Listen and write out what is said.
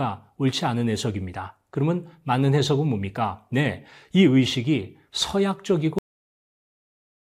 옳지 않은 해석입니다. 그러면 맞는 해석은 뭡니까? 네, 이 의식이 서약적이고